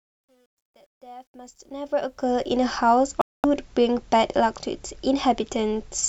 dictates that death must never occur in a house or would bring bad luck to its inhabitants